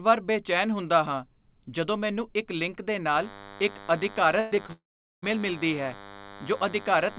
ਵਾਰ ਬੇਚੈਨ ਹੁੰਦਾ ਹਾਂ ਜਦੋਂ ਮੈਨੂੰ ਇੱਕ ਲਿੰਕ ਦੇ ਨਾਲ ਇੱਕ ਅਧਿਕਾਰਤ ਦਿੱਖ ਈਮੇਲ ਮਿਲਦੀ ਹੈ ਜੋ ਅਧਿਕਾਰਤ ਨਹੀਂ